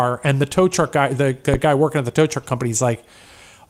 and the tow truck guy the, the guy working at the tow truck company is like,